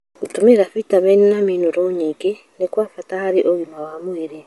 Gũtũmĩra vitameni na minũrũ nyingĩ nĩ kwa bata harĩ ũgima wa mwĩrĩ.